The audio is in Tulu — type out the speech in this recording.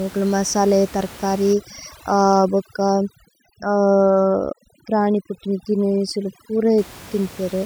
അക്ലേ മസലഏ തര്കരി ബോക്ക പ്രനി പുത്തിനി ഥിനൈ। സുലപുര ഥിനിപേരേ